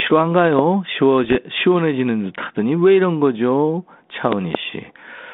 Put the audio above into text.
실화인가요? 시원해, 시원해지는 듯 하더니 왜 이런 거죠? 차은희 씨.